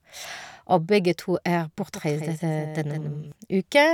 Og begge to er bortreiste te denne uke.